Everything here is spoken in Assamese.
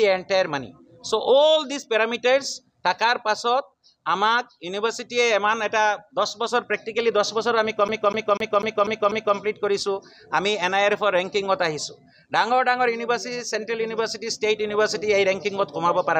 the entire money so all this parameters থকাৰ পাছত আমাক ইউনিভাৰ্চিটিয়ে ইমান এটা দহ বছৰ প্ৰেক্টিকেলি দহ বছৰ আমি কমপ্লিট কৰিছোঁ আমি এন আই এফৰ ৰেংকিঙত আহিছোঁ ডাঙৰ ডাঙৰ university central university state university এই ৰেংকিঙত সোমাব পৰা